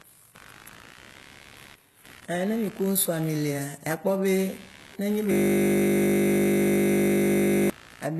Ne mì ku ŋusua mì lea, ya kpɔ be, ne nye be abe